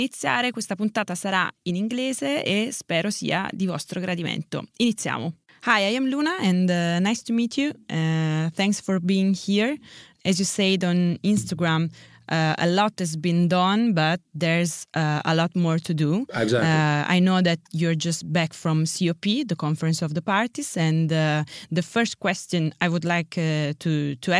iniziare, questa puntata sarà in inglese e spero sia di vostro gradimento. Iniziamo. Hi, I am Luna and uh, nice to meet you. Uh, thanks for being here. As you said on Instagram, uh, a lot has been done, but there's uh, a lot more to do. Exactly. Uh, I know that you're just back from COP, the Conference of the Parties, and uh, the first question I would like uh, to to